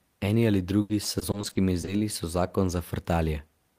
Eni ali drugi s sezonskimi zelmi so zakon za frtalje.